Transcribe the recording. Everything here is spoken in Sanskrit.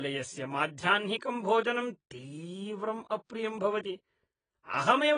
विद्यालयस्य माध्याह्निकं भोजनं तीव्रम् अप्रियं भवति, अहमेव